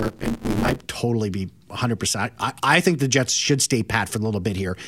and we might totally be 100%, I, I think the Jets should stay pat for a little bit here